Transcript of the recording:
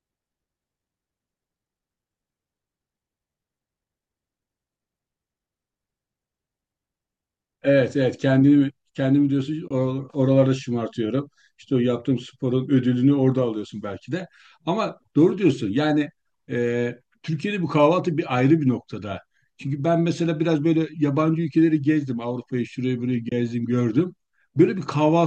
Evet, evet. Kendimi kendimi diyorsun or- oralarda şımartıyorum. İşte o yaptığım sporun ödülünü orada alıyorsun belki de. Ama doğru diyorsun. Yani e, Türkiye'de bu kahvaltı bir ayrı bir noktada. Çünkü ben mesela biraz böyle yabancı ülkeleri gezdim. Avrupa'yı şurayı burayı gezdim, gördüm. Böyle bir kahvaltı